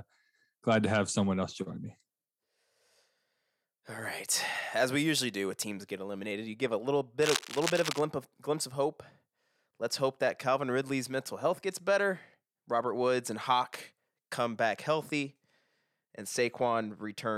glad to have someone else join me. All right, as we usually do with teams get eliminated, you give a little bit a little bit of a glimpse of glimpse of hope Let's hope that Calvin Ridley's mental health gets better, Robert Woods and Hawk come back healthy, and Saquon returns